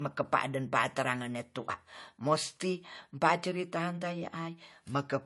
mengepa den paterangan ne tu ah musti pacerita tantei ai mekepade